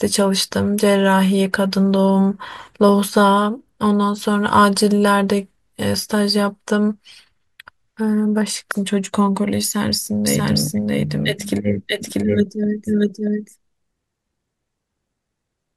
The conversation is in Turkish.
çalıştım. Cerrahi, kadın doğum, lohusa, ondan sonra acillerde e, staj yaptım. Ee, Başka servisinde, çocuk onkoloji servisindeydim. Etkileyici. Evet, evet.